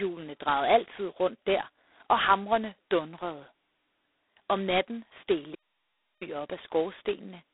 drejede altid rundt der, og hamrene dundrede. Om natten steg lette op af skorstenene.